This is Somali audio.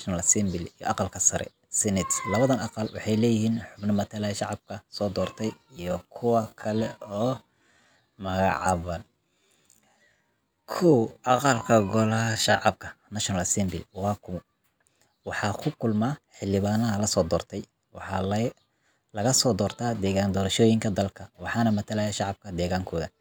National Assembly iyo Aqalka Sare Senate Labadan aqal waxay leeyihiin xubno matalaya shacabkii soo doortay iyo kuwo kale oo magacaaban. 1. Aqalka Golaha Shacabka National Assembly Waxaa ku kulma: Xildhibaannada la soo doortay: Waxaa laga soo doortaa deegaan doorashooyinka dalka, waxaana matalaya shacabka deegaankooda.